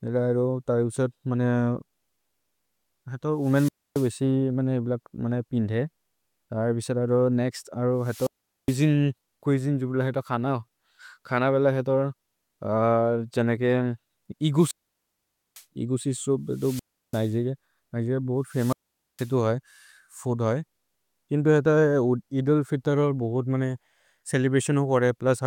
गेले अएरो, तर् उसत् मने हतर् बेसि मने पिन्थे। अरो चुइसिने, चुइसिने जुपिल हतर् खन होये। खन बेल हतर् जनके एगुसि सोउप् निगेरिअ, निगेरिअ बोहुत् होये, फूद् होये। केन्तु हतर् इदोल् फितर् बोहुत् मने चेलेब्रतिओन् होये, प्लुस्